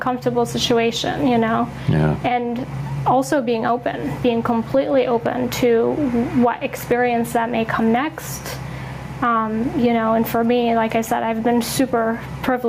uncomfortable situation, you know. Yeah. And also being open, being completely open to what experience that may come next. Um, you know, and for me, like I said, I've been super